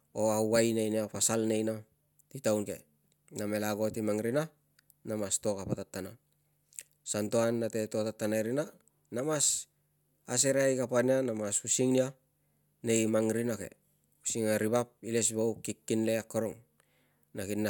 o auai nei na, pasal nei na si taun ke namela ago ti mang rina namas to kapa tatana. San to an nata to tatana e rina na mas asereai kapa nia, na mas using ia nei mang rina ke using ari vap ilesvauk ki kinle akorong na ki nas